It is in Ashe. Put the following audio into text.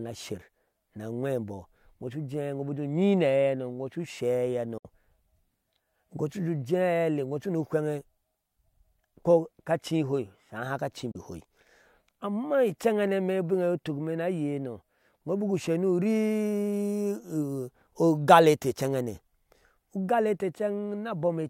ni asher ni aŋwɛbɔ iŋo shu jeeino bik jɛ u nyi ni aɛihamo inɔ shu shɛɛ aɛihano, goti jɛ ujɛɛ aɛihano ino shunu hwɛŋŋe ko ka ci hoi shaha haka cibɔ ihoi amma incɛnhane imee ubinne yee shu tuk ime ni a yeino, ino bik usher ni uri ogalete en incenene ugalete inceŋ ni abom incedene ugalete incen ni abom